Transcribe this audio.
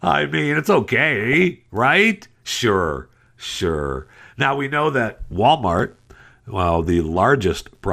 i mean it's okay right sure sure now we know that walmart well, the largest